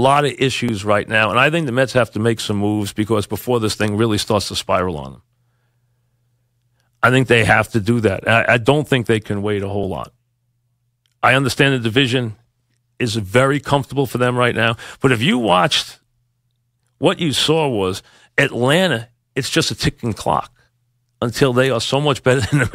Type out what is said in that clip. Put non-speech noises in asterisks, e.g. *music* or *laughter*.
lot of issues right now, and I think the Mets have to make some moves because before this thing really starts to spiral on them. I think they have to do that. I, I don't think they can wait a whole lot. I understand the division is very comfortable for them right now. But if you watched, what you saw was Atlanta, it's just a ticking clock until they are so much better *laughs* than the